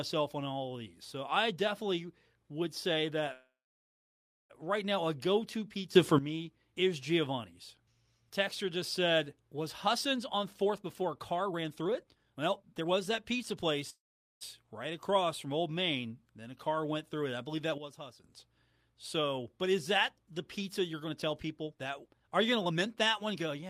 myself on all of these. So I definitely would say that right now a go-to pizza for me is Giovanni's. Texter just said, was Husson's on fourth before a car ran through it? Well, there was that pizza place right across from Old Main. Then a car went through it. I believe that was Husson's. So, but is that the pizza you're going to tell people that? Are you going to lament that one? go, yeah,